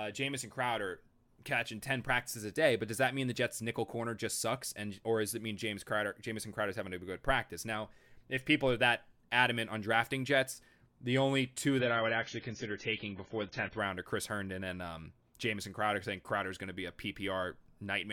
Jamison Crowder catching 10 practices a day, but does that mean the Jets nickel corner just sucks and or does it mean James Crowder Jamison Crowder's having a good practice? Now, if people are that adamant on drafting Jets, the only two that I would actually consider taking before the 10th round are Chris Herndon and um Jamison Crowder saying Crowder's going to be a PPR nightmare